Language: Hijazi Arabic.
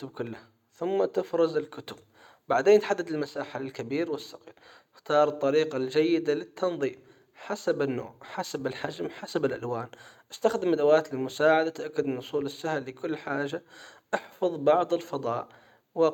كلها ثم تفرز الكتب بعدين حدد المساحة للكبير والصغير اختار الطريقة الجيدة للتنظيم حسب النوع حسب الحجم حسب الالوان استخدم أدوات لمساعدة تأكد من وصول السهل لكل حاجة احفظ بعض الفضاء